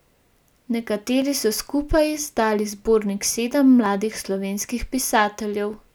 Nekateri so skupaj izdali zbornik Sedem mladih slovenskih pisateljev.